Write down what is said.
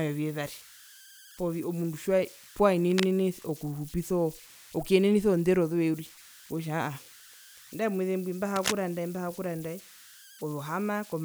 romayovi yevari poovi omundu tjiwai puwaenene okuhupisa oo okuyenenisa ozondero zoye uriri okutja aa aa nandae omweze mbwi mbahaa kurandae mbahakurandae ove ohaama